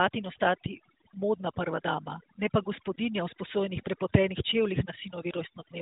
in ostati modna prva dama, ne pa gospodinja v sposojenih prepotenih čevljih na sinovi rojstnodnevni